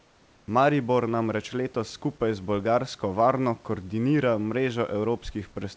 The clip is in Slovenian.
Maribor namreč letos skupaj z bolgarsko Varno koordinira Mrežo Evropskih